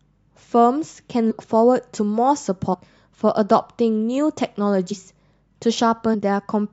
firms can look forward to more support for adopting new technologies to sharpen their